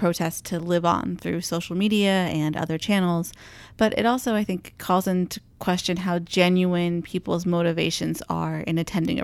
protest to live on through social media and other channels, but it also, I think, calls into question how genuine people's motivations are in attending a